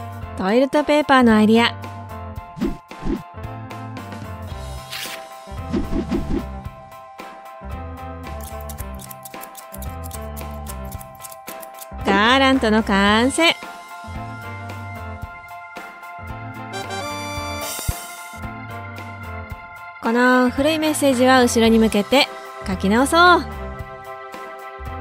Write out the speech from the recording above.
トイレットペーパーのアイディアターラントの完成この古いメッセージは後ろに向けて書き直そう